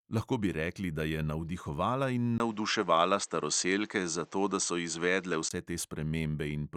Lahko bi rekli, da je navdihovala in navduševala staroselke za to, da so izvedle vse te spremembe in